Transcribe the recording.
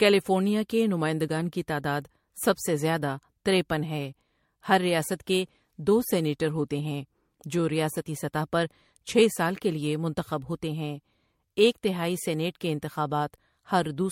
California کے نمائندگان کی تعداد سب سے زیادہ ترپن ہے ہر ریاست کے دو سینیٹر ہوتے ہیں جو ریاستی سطح پر چھ سال کے لیے منتخب ہوتے ہیںْ ایک تہائی سینیٹ کے انتخابات ہر